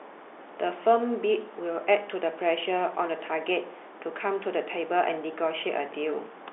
the firm bid will add to the pressure on the target to come to the table and negotiate a deal